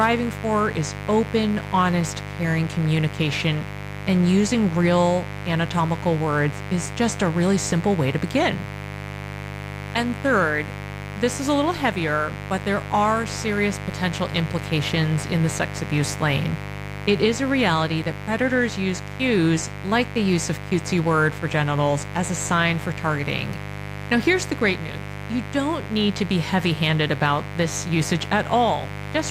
striving for is open, honest, caring communication, and using real anatomical words is just a really simple way to begin. And third, this is a little heavier, but there are serious potential implications in the sex abuse lane. It is a reality that predators use cues like the use of cutesy word for genitals as a sign for targeting. Now, here's the great news you don't need to be heavy handed about this usage at all. Just